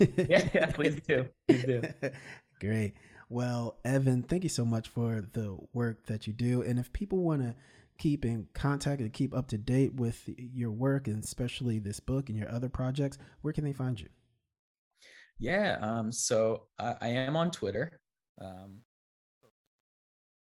it. yeah, yeah, please do. Please do. Great. Well, Evan, thank you so much for the work that you do. And if people want to keep in contact and keep up to date with your work and especially this book and your other projects, where can they find you? Yeah, um, so I, I, am on Twitter. Um, folks can find me at